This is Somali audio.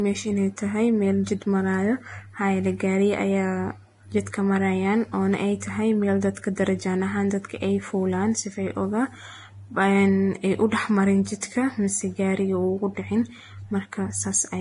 ineeytahy meel jid maraayo maxaa yele gaariya ayaa jidka maraayan oona eey tahay meel dadka darajaan ahaan dadka eey fulaan sidha eey udaxmarin jidka mise gaaya uugudicin marka saas